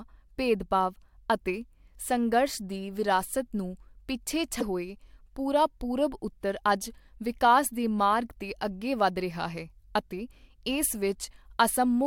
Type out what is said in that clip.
ਭੇਦਭਾਵ ਅਤੇ ਸੰਘਰਸ਼ ਦੀ ਵਿਰਾਸਤ ਨੂੰ ਪਿੱਛੇ ਹੋਏ ਪੂਰਾ ਪੂਰਬਉੱਤਰ ਅੱਜ ਵਿਕਾਸ ਦੇ ਮਾਰਗ ਤੇ ਅੱਗੇ ਵਧ ਰਿਹਾ ਹੈ ਅਤੇ ਇਸ ਵਿੱਚ ਅਸਮ